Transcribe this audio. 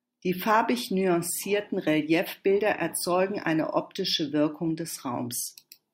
Die farbig nuancierten Reliefbilder erzeugen eine optische Wirkung des Raumes.